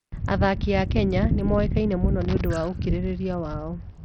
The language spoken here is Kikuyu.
Athaki a Kenya nĩ moĩkaine mũno nĩ ũndũ wa ũkirĩrĩria wao.